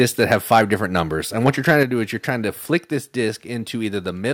discs that have five different numbers and what you're trying to do is you're trying to flick this disc into either the